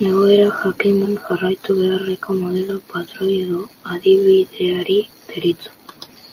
Egoera jakin jarraitu beharreko modelo, patroi edo adibideari deritzo.